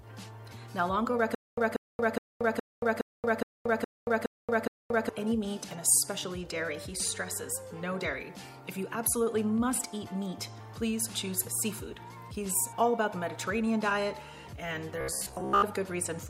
Now, Longo recommends any meat and especially dairy. He stresses no dairy. If you absolutely must eat meat, please choose seafood. He's all about the Mediterranean diet, and there's a lot of good reason for